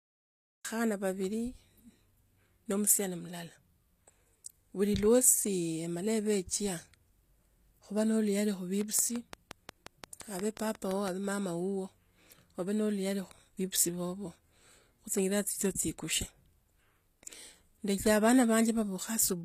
bakhana babili no omusiani mulala, buli lwosi emale nebekia. Khuba ne oluyali khu beibusi, abe papa wowo abe mama wowo, obe no oluyali khu bebusi bobo khuchinjila chicho chikukhe .Ndekia bana banje babukhe asubuhi